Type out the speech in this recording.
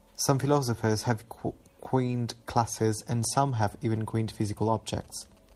Some philosophers have quined classes, and some have even quined physical objects.